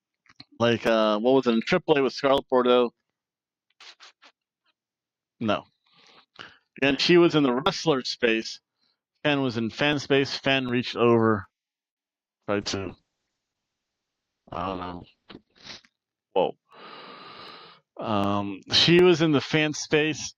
Like uh, what was it in A with Scarlett Bordeaux? No. Again, she was in the wrestler space. Fan was in fan space. Fan reached over, tried to. I don't know. Whoa. Um, she was in the fan space.